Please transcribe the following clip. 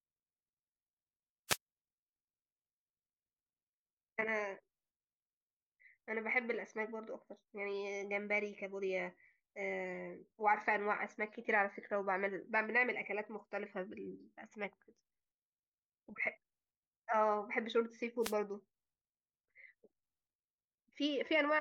انا انا بحب الاسماك برضو اكتر يعني جمبري كابوريا آه وعارفه انواع اسماك كتير على فكره وبعمل بعمل- بنعمل اكلات مختلفه بالاسماك كده. وبحب اه بحب شوربه سي فود برضو في في انواع